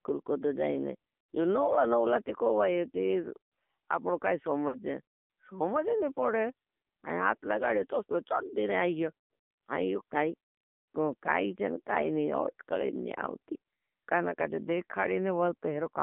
इसकुल कोड़ो जाई नहीं। यो नौला-नौला ती कोई येती, आपनो काई सोमझ नहीं। सोमझ नहीं पोड़े, आपने आटला गाड़े तो असलो चोट दिने आई गियों। काई चल काई नहीं होत, कलेन नहीं आवती। क्याना काई जे देखाड़ी नहीं बलते हैं, यो काम